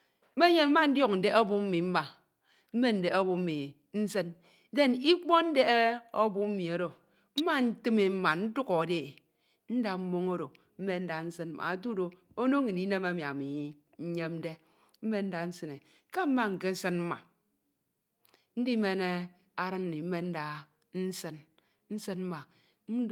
mmenyen, mma ndiọñ ndek ọbu mmi mma, mm. en ndek ọbu mmi nsin. Nden ikpọk ndek ọbu mmi oro mma ntim e mma ndukhọre e nda mmoñ oro mmen nda nsin mbak otu do ono nñ inem emi ami nyemde mmen nda nsin e. Ke mma nkesin mma, ndimen e adin mmi mmenda nsin, nsin mma,